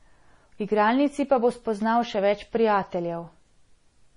V igralnici pa bo spoznal še več prijateljev.